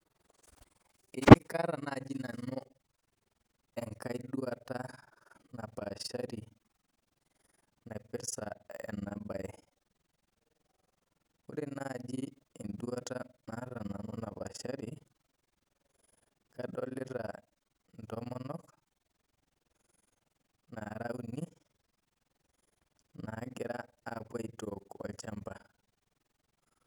Ee kaata nai nanu enkai duata napaashari naipirta najibenduata naata nanu napaashari kadolta ntomonok nara uni nagira apuo aitook olchamba